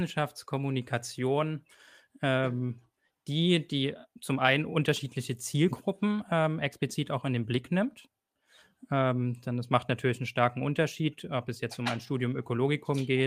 Wissenschaftskommunikation ähm, die, die zum einen unterschiedliche Zielgruppen ähm, explizit auch in den Blick nimmt. Ähm, dann es macht natürlich einen starken Unterschied, ob es jetzt um ein Studium Ökologikum geht,